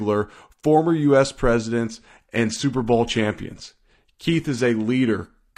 Ziglar, former U.S. presidents, and Super Bowl champions. Keith is a leader,